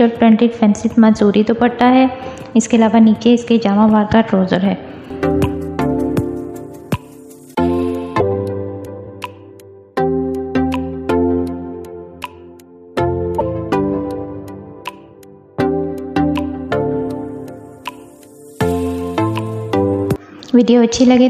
printed fancy मजदूरी दुपट्टा है इसके अलावा नीचे इसके जामा वार का ट्रोज़र है वीडियो अच्छी लगे